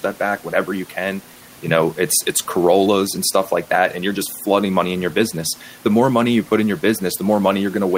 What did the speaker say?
step back, whatever you can. You know, it's it's Corollas and stuff like that, and you're just flooding money in your business. The more money you put in your business, the more money you're going to